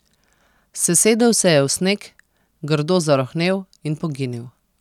Sesedel se je v sneg, grdo zarohnel in poginil.